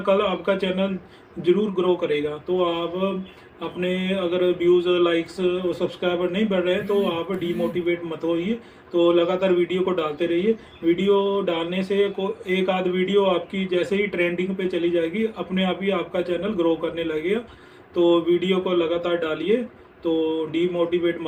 कल आपका चैनल ज़रूर ग्रो करेगा तो आप अपने अगर व्यूज़ लाइक्स और सब्सक्राइबर नहीं बढ़ रहे तो हम्म। आप डीमोटिवेट मत होइए तो लगातार वीडियो को डालते रहिए वीडियो डालने से को एक आध वीडियो आपकी जैसे ही ट्रेंडिंग पे चली जाएगी अपने आप ही आपका चैनल ग्रो करने लगेगा तो वीडियो को लगातार डालिए तो डीमोटिवेट